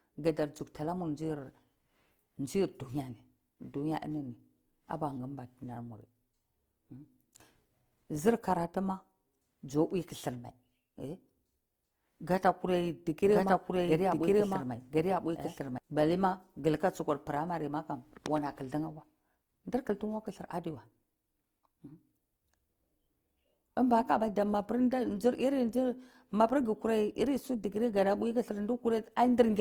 Kadar dzukti anamuri nzir nzir dunyar muri dunya inini ini ngimba dinnar muri zir karatuma dzor pwi kilir maa, kata kurai degree ma ga diya pwi kilir wai balema gi lika tsukar primary ma wanna kil tine dir kiltinhe akwa kilir ma adiwai in bahakaba da masu irin dzir masu gi kurai irinsu degree gada pwi kilir ndi kurai ai dir nger